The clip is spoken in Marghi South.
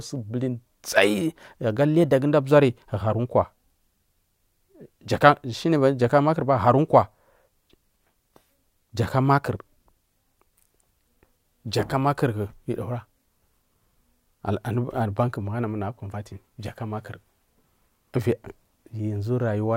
bulin tsai aga lidaguda arbzani kwa jaka makurba haru kwa jaka makur jaka makur ku yu dom ana abanku managu a convating wo rayuwari